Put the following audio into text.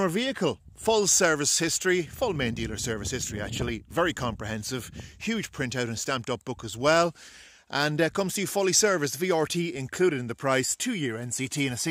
vehicle. Full service history, full main dealer service history actually, very comprehensive, huge printout and stamped up book as well. And uh, comes to you fully serviced, VRT included in the price, two year NCT and a six